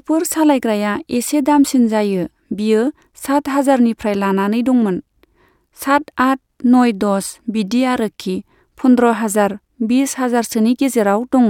सालायग्राया एसे दामसिन जायो बियो सात हाजारनिफ्राय लानानै दंमोन, साट आट नइ दस बिदि आरोखि पन्द्र हाजार बिस हाजारसोनि गेजेराव दङ।